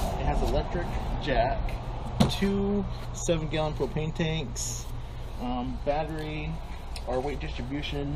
has electric jack, two seven gallon propane tanks, um, battery, our weight distribution